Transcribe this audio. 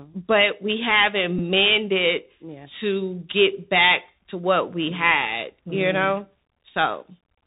but we haven't mended yeah. to get back to what we mm-hmm. had, mm-hmm. you know? So